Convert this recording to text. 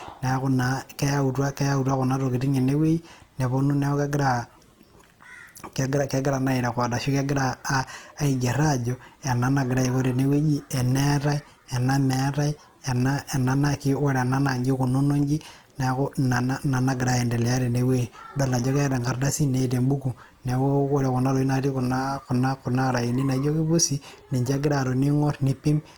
neaku na kila enkolong tenewueji neponu neaku kegira nai aiger ajo ena eetae ena meetae ena natiiore ena na nji ikununo nji neaku inanagira aendelea tenewueji ,idol ajo keeta embukuore kuna tokitin natii kuna araeni ninche egira aipim